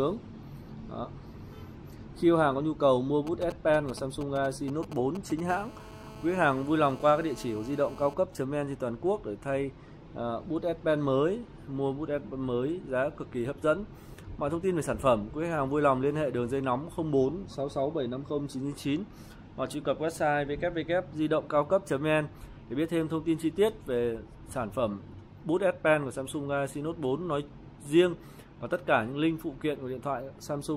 hướng Đó. khi hàng có nhu cầu mua bút S Pen của Samsung Galaxy Note 4 chính hãng quý hàng vui lòng qua các địa chỉ của di động cao cấp vn trên toàn quốc để thay uh, bút S Pen mới mua bút S Pen mới giá cực kỳ hấp dẫn Mọi thông tin về sản phẩm, quý khách hàng vui lòng liên hệ đường dây nóng 04 66750 hoặc truy cập website www.di động cao cấp.vn để biết thêm thông tin chi tiết về sản phẩm bút S Pen của Samsung Galaxy Note 4 nói riêng và tất cả những link phụ kiện của điện thoại Samsung